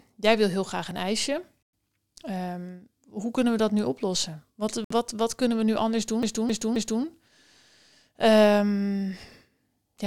jij wil heel graag een ijsje. Um, hoe kunnen we dat nu oplossen? Wat, wat, wat kunnen we nu anders doen? Ehm, ja,